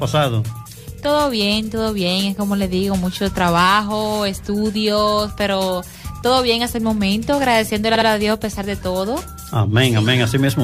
pasado? Todo bien, todo bien. Es como le digo, mucho trabajo, estudios, pero todo bien hasta el momento, agradeciéndole a Dios a pesar de todo. Amén, amén, así mismo